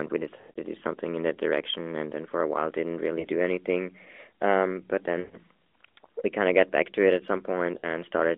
we decided to do something in that direction, and then for a while didn't really do anything. Um, but then we kind of got back to it at some point and started